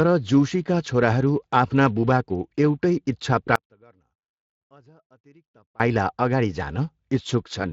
जोशीका छोराहरू आफ्ना बुबाको एउटै इच्छा पाइला अगाडि जान इच्छुक छन्।